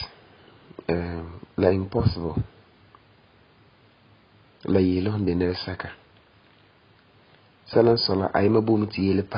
la iŋɛ possible, la yese la fu de nɛresɛka. Selq n sɔi la, ayima boi mɛ ti yele